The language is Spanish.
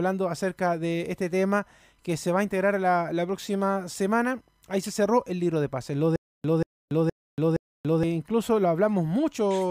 hablando acerca de este tema que se va a integrar la, próxima semana. Ahí se cerró el libro de pases. Lo de que incluso lo hablamos mucho